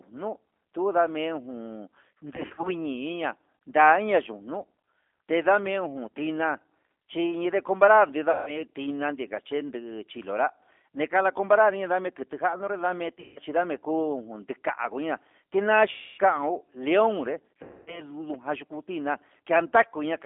nuu tundame jun, ndeju nii iña'a ya ina yunú tendame jun tiná chi nde comparar teyame'e, tina ndekachende tiló, donra neyade chilora nelade comparar nde dame kuteja nonaridame chinamé, kuu tengoña kina chika león hé yuka tuku tiná yentakaña